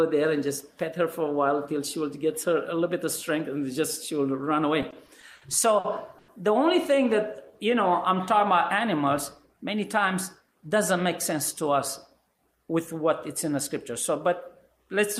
there and just pet her for a while till she would get her a little bit of strength and just she would run away. So the only thing that, you know, I'm talking about animals many times doesn't make sense to us with what it's in the scripture. So, but let's